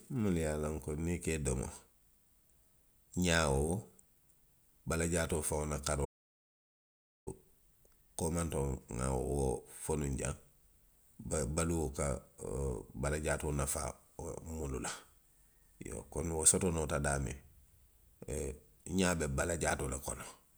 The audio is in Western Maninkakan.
minnu ye a loŋ ko niŋ i ka i domo. xaa woo. balajaatoo faŋo la karoo koomantoo, nŋa wo nŋa wo fo nuŋ jaŋ, ba, baluo ka balajaatoo nafaa milu la. iyoo koni wo soto noota daamiŋ na, ee, ňaa be balajaatoo le kono.